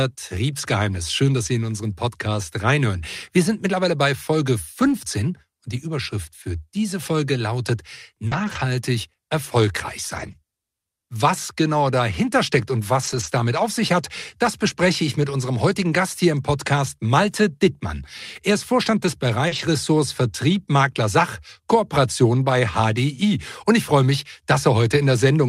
Vertriebsgeheimnis. Schön, dass Sie in unseren Podcast reinhören. Wir sind mittlerweile bei Folge 15 und die Überschrift für diese Folge lautet Nachhaltig erfolgreich sein. Was genau dahinter steckt und was es damit auf sich hat, das bespreche ich mit unserem heutigen Gast hier im Podcast, Malte Dittmann. Er ist Vorstand des Bereich Bereichressorts Vertrieb, Makler Sach, Kooperation bei HDI. Und ich freue mich, dass er heute in der Sendung